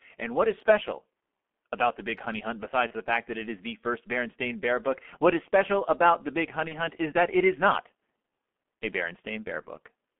And what is special about the Big Honey Hunt, besides the fact that it is the first Berenstain Bear book, what is special about the Big Honey Hunt is that it is not a Berenstain Bear book